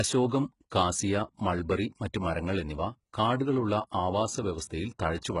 അശോകം, cassia, mulberry, മറ്റ് മരങ്ങൾ എന്നിവ കാടുകളുള്ള ആവാസവ്യവസ്ഥയിൽ തഴച്ചുവളരുന്നു.